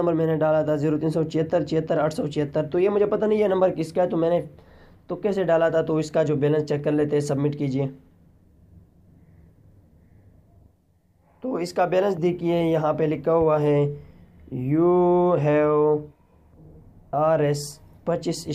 number میں نے ڈالا تھا زیرو تین سو چھہتر آٹھ سو چھہتر تو یہ مجھے پتہ نہیں یہ نمبر کس کا ہے تو میں نے تکے سے ڈالا تھا تو اس کا جو بیلنس چیک کر لیتے سبمٹ کیجیے تو اس کا بیلنس دیکھیے یہاں پہ لکھا ہوا ہے یو ہیو آر ایس پچیس